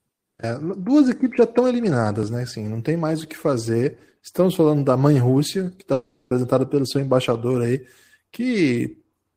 É, duas equipes já estão eliminadas, né? Assim, não tem mais o que fazer. Estamos falando da mãe Rússia, que está representada pelo seu embaixador aí, que